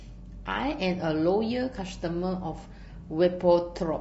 I Am A Loyal customer of Vapodrops